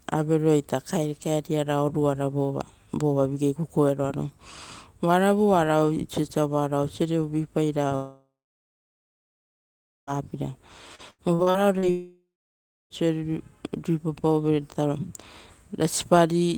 ita kainkain vatakopa ra oruara, vova vigei kukuearo, oara vu oara oisia uvuipai ra, papeira, oara avepa ruipappeira sipari,